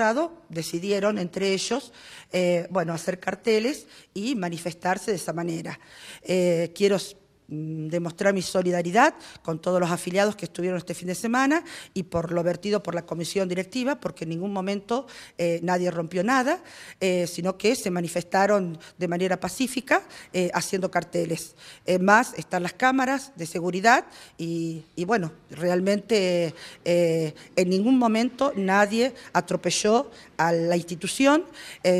cerrado, decidieron entre ellos, eh, bueno, hacer carteles y manifestarse de esa manera. quiero Mm, demostrar mi solidaridad con todos los afiliados que estuvieron este fin de semana y por lo vertido por la comisión directiva, porque en ningún momento eh, nadie rompió nada, eh, sino que se manifestaron de manera pacífica eh, haciendo carteles. más están las cámaras de seguridad y, bueno, realmente en ningún momento nadie atropelló a la institución.